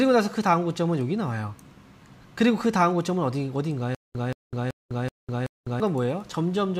그리고 나서 그 다음 고점은 여기 나와요. 그리고 그 다음 고점은 어디, 어딘가요? 건 뭐예요? 점점